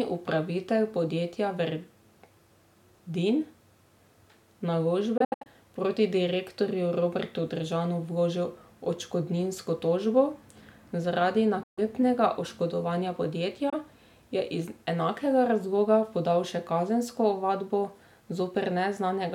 upravitelj podjetja Verdin Naložbe proti direktorju Robertu Držanu vložil odškodninsko tožbo zaradi naklepnega oškodovanja podjetja, je iz enakega razloga podal še kazensko ovadbo zoper neznanega